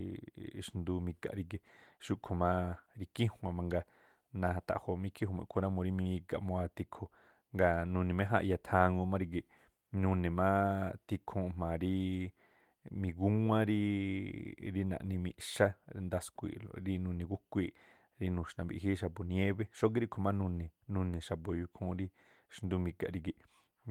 nxdú miga̱ꞌ rígi̱ꞌ. Xúꞌkhu̱ má ikíjua̱n mangaa, nata̱ꞌjo̱o̱ má ikhí jumu̱ꞌ ikhúún rá numuu rí miga̱ꞌ máwáa̱ tikhu, ngaa̱ nuni̱ méjáa̱nꞌ iya thaŋuu má rígi̱ꞌ, nuni̱ má tikhuu̱n jma̱a rí migúwán rí naꞌni miꞌxá ndaskui̱i̱ꞌ rí nuni̱ gúkuíi̱ rí nuxnambiꞌjíí xa̱bu̱ niébé, xógíꞌ ríꞌkhui̱ má nuni̱ nuni̱ xa̱bu̱ eyo̱o̱ ikhuúún rí xndú miga̱ꞌ rigi̱ꞌ.